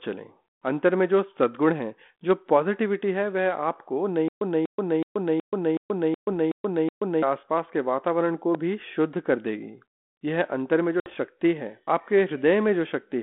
चलें अंतर में जो सद्गुण है जो पॉजिटिविटी है वह आपको नई आसपास के वातावरण को भी शुद्ध कर देगी यह अंतर में जो शक्ति है आपके हृदय में जो शक्ति